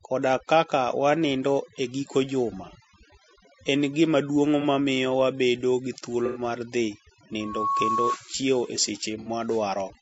koda kaka waniinido e giko juma, e gima duonig' mamiyo wabedo gi thuolo mar dhi niinido kenido chiewo e seche mwadwaro.